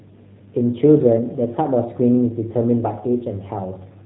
in children the type of screening is determined by age and health